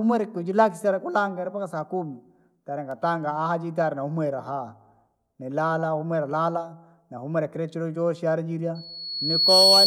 hamwilike kujilaksara kulanga ili mpaka saa kumi, ntalangaa tanga ahaa jitala nahumwire haa, nilala humwera lala, nahumwera kila chile alijirya.